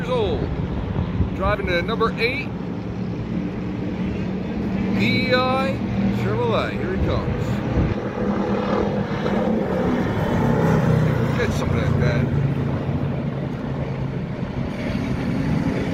old, driving a number eight DEI Chevrolet. Here he comes. Get some of that, Dad.